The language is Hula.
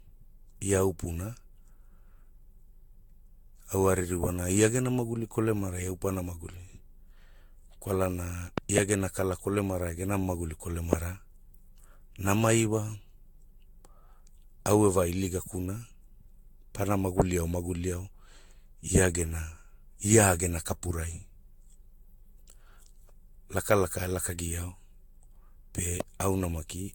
e Upuna, au aririwana ia gena maguli kolemara, nama iwa, au e veiligakuna, pana maguli ao maguli ao, ia gena ia agena kapurai, laka laka e lakagiao, pe auna maki